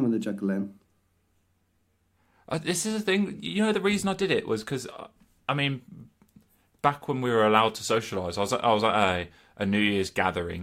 with the juggling. Uh, this is the thing. You know, the reason I did it was because, uh, I mean, back when we were allowed to socialise, I was I was at a, a New Year's gathering.